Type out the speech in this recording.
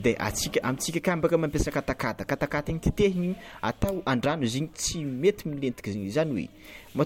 edy e, antsika amintsika akagny bôka mampiasa katakata igny titehiny igny atao an-dragno izy igny tsy mety milentika izy igny, zany hoe